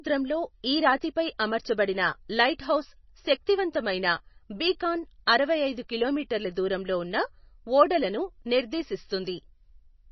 సముద్రంలో ఈ రాతిపై అమర్చబడిన లైట్ హౌస్ శక్తి వంతమైన బీకాన్ అరవైఐదు కిలోమీటర్ల దూరంలో ఉన్న ఓడలను నిర్దేశిస్తుంది.